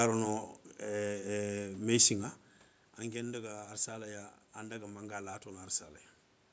roono méyssiŋa anké ndaga arssala ya andaga ma nga latono arssala.